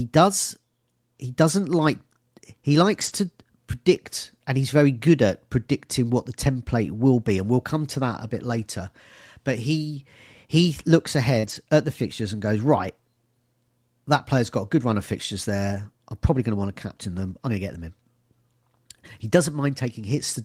does he doesn't like he likes to predict, and he's very good at predicting what the template will be, and we'll come to that a bit later. But he he looks ahead at the fixtures and goes, right, that player's got a good run of fixtures there. I'm probably going to want to captain them. I'm going to get them in. He doesn't mind taking hits to